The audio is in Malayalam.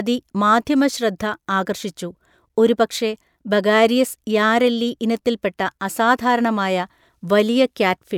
നദി മാധ്യമശ്രദ്ധ ആകർഷിച്ചു, ഒരുപക്ഷേ ബഗാരിയസ് യാരെല്ലി ഇനത്തിൽപ്പെട്ട അസാധാരണമായ വലിയ ക്യാറ്റ്ഫിഷ്.